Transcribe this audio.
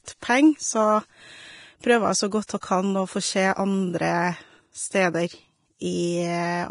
penger, så prøver jeg så godt jeg kan å få se andre steder i